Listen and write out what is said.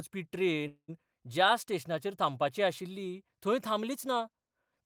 वचपी ट्रेन ज्या स्टेशनाचेर थांबपाची आशिल्ली थंय थांबलीच ना,